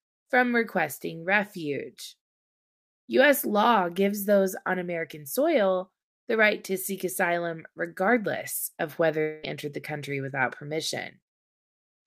from requesting refuge. U.S. law gives those on American soil the right to seek asylum regardless of whether entered the country without permission.